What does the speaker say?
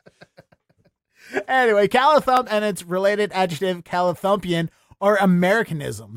anyway, callithump and its related adjective callithumpian are Americanisms,